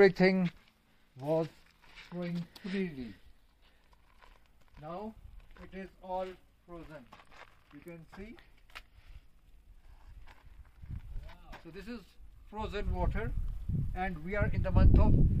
everything was flowing freely. Now it is all frozen. You can see. Wow. So this is frozen water and we are in the month of